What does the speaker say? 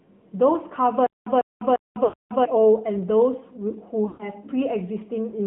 those covered old and those who have preexisting